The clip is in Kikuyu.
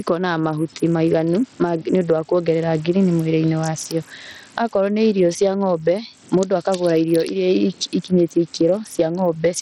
cikonaga mahuti maiganu nĩ ũndũ wa kuongerera girini mũĩri-inĩ wacio. Akorwo nĩ irio cia ng'ombe mũndũ akagũra irio iria ikinyĩtie ikĩro cia ng'ombe